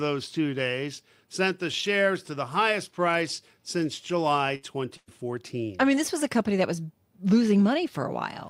those two days sent the shares to the highest price since July 2014. I mean, this was a company that was losing money for a while.